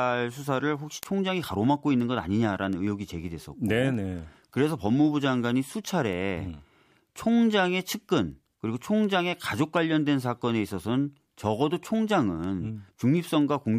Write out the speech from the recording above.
수사를 혹시 총장이 가로막고 있는 것 아니냐라는 의혹이 제기됐었고 네네. 네. 그래서 법무부 장관이 수차례 음. 총장의 측근 그리고 총장의 가족 관련된 사건에 있어서는 적어도 총장은 음. 중립성과